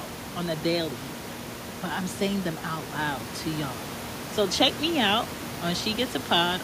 on a daily. But I'm saying them out loud to y'all. So check me out on She Gets It Pod